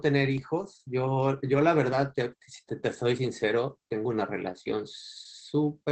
tener hijos. Yo, yo la verdad, te, si te, te soy sincero, tengo una relación súper